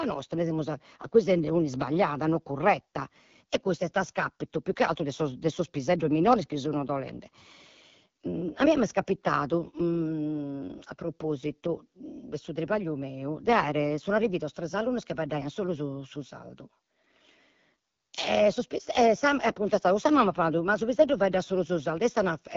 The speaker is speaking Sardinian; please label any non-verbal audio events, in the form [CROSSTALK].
nostra e nde semus acquisende una isbagliada non curretta, e [UNINTELLIGIBLE] est a 'iscapitu più che atteru 'e sos piseddos minores chi sun 'odolende, a mie m'est capitadu [HESITATION] a propositu, de su tripagliu meu, de aere, sun arrividos tres alunnos chi faeddaian solu su su sardu, e sos [HESITATION] e sas e apo cunterestadu cun sas mama e apo nadu, ma su piseddu faeddat solu su sardu e [HESITATION]